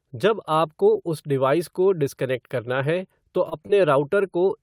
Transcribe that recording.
जब आपको उस डिवाइस को डिसकनेक्ट करना है, तो अपने राऊटर को